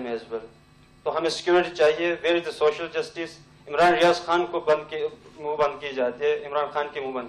as well تو ہمیں security چاہیے where is the social justice Imran Riaz Khan کو بند کے منہ بند کیے جاتے ہیں عمران خان کے منہ بند